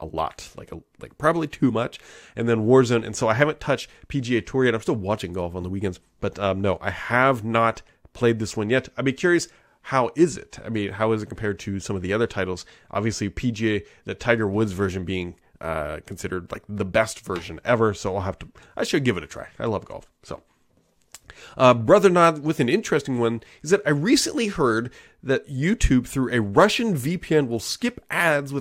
a lot, like a, like probably too much, and then Warzone, and so I haven't touched PGA Tour yet. I'm still watching golf on the weekends, but um, no, I have not played this one yet. I'd be curious how is it? I mean, how is it compared to some of the other titles? Obviously, PGA, the Tiger Woods version being uh, considered like the best version ever. So I'll have to, I should give it a try. I love golf. So, uh, brother nod with an interesting one is that I recently heard that YouTube through a Russian VPN will skip ads